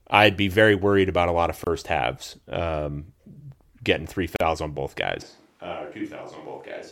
I'd be very worried about a lot of first halves um, getting three fouls on both guys uh, or two fouls on both guys